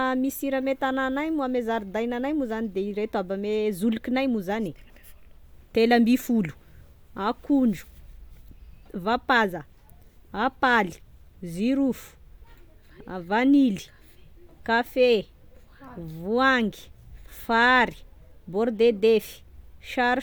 ma- misiry ame tagnanay, ame zaridainanay moa zany dia ireto aby, ame zolkinay moa zany, telo ambifolo: akondro, vapaza, apaly, zirofo, a vanily, kafe, voangy, fary, bordedefy, sary